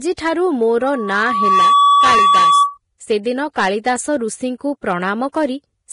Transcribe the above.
ଆଜିଠାରୁ ମୋର ନାଁ ହେଲା କାଳିଦାସ୍, ସେଦିନ କାଳିଦାସ ଋଷିଙ୍କୁ ପ୍ରଣାମ କରି